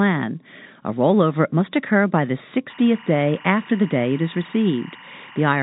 plan. A rollover must occur by the 60th day after the day it is received. The